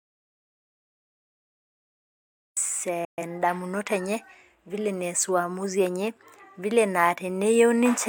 indamunot enye, vile nees uamuzi enye, vile naa teneyieu ninche